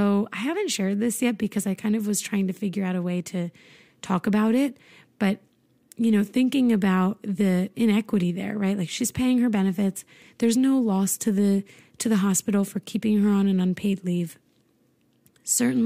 I haven't shared this yet because I kind of was trying to figure out a way to talk about it. But, you know, thinking about the inequity there, right? Like she's paying her benefits. There's no loss to the to the hospital for keeping her on an unpaid leave. Certainly,